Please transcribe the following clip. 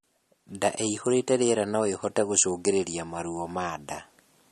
Ndaa iihurite rĩera noĩhote gũcũngĩrĩrĩa maruo ma ndaa